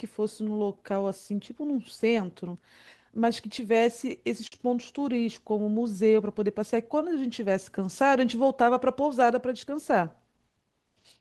fosse num local assim, tipo num centro, mas que tivesse esses pontos turísticos, como museu, para poder passear. E quando a gente tivesse cansado, a gente voltava para a pousada para descansar.